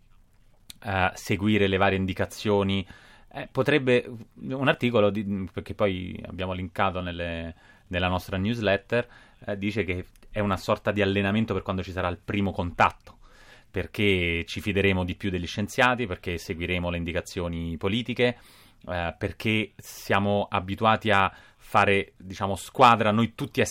eh, seguire le varie indicazioni, eh, potrebbe un articolo di, che poi abbiamo linkato nelle, nella nostra newsletter, eh, dice che è una sorta di allenamento per quando ci sarà il primo contatto perché ci fideremo di più degli scienziati, perché seguiremo le indicazioni politiche, eh, perché siamo abituati a fare, diciamo, squadra noi tutti